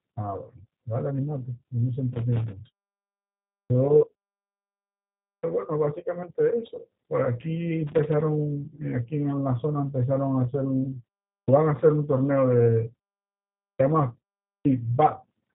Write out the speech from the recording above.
ah, bueno. Dale, animate. No se entretiene con eso. Yo, yo, bueno, básicamente eso. Pues aquí empezaron, eh, aquí en la zona empezaron a hacer un, o van a hacer un torneo de, se llama Fleet Bat.